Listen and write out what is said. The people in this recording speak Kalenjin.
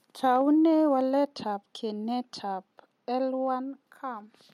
Toune waletab ginitab L1CAM?